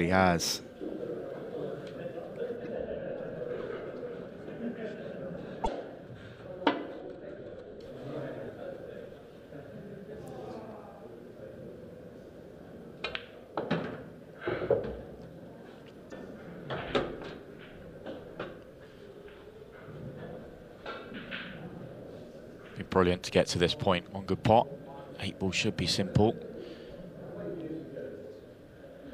has. Be brilliant to get to this point. One good pot. Eight ball should be simple.